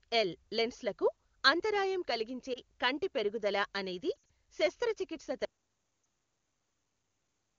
లెన్స్లకు అంతరాయం కలిగించే కంటి పెరుగుదల అనేది శస్త్రచికిత్స